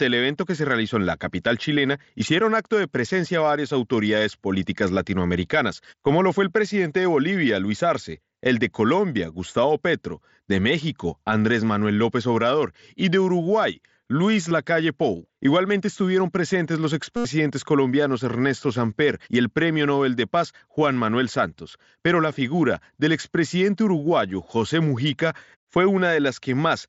el evento que se realizó en la capital chilena, hicieron acto de presencia varias autoridades políticas latinoamericanas, como lo fue el presidente de Bolivia, Luis Arce, el de Colombia, Gustavo Petro, de México, Andrés Manuel López Obrador, y de Uruguay, Luis Lacalle Pou. Igualmente estuvieron presentes los expresidentes colombianos Ernesto Samper y el Premio Nobel de Paz Juan Manuel Santos, pero la figura del expresidente uruguayo José Mujica fue una de las que más